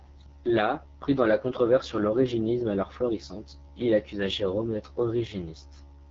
Là, pris dans la controverse sur l'origénisme alors florissante, il accusa Jérôme d'être origéniste.